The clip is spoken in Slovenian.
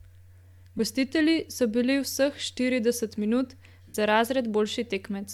Gostitelji so bili vseh štirideset minut za razred boljši tekmec.